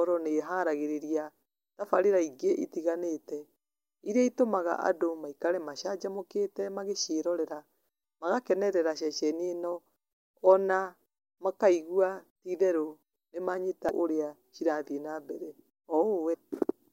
nĩ ĩharagĩrĩria tabarĩra ingĩ itiganĩte iria itũmaga andũ maikare macanjamũkĩte magĩciĩrorera magakenerera ceceni ĩno ona makaigua ti itherũ nĩ manyita ũrĩa cirathiĩ na mbere o ũũ